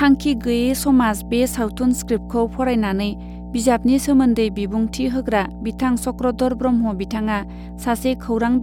थांखि गैये समाज बे सावथुन स्क्रिप्तखौ फरायनानै बिजाबनि सोमोन्दै बिबुंथि होग्रा बिथां चक्रधर ब्रह्म बिथाङा सासे खौरां